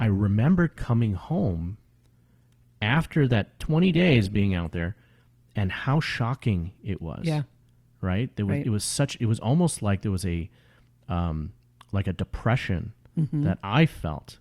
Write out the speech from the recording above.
I remember coming home after that twenty days being out there, and how shocking it was. Yeah right? There was right. it was such it was almost like there was a um, like a depression mm-hmm. that I felt